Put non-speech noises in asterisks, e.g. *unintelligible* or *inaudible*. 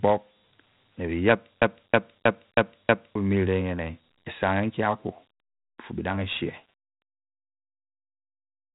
hpole ne bi yip bi mu bi reng-ené *unintelligible* bife bi dang eda shee.